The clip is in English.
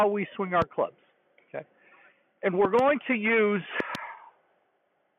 we swing our clubs. Okay. And we're going to use